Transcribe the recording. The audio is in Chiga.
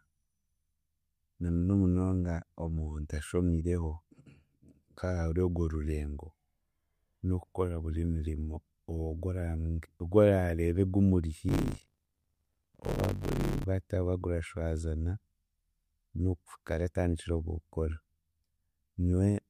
namuno munonga omuntu ashomireho, nk'aharyogwo rurengo, n'okukora buri murimo ogwora nge- ogworareeba gumuri hiihi oba guri bata oba gurashwazana n'okuhika aratandikiraho kugukora. Nyowe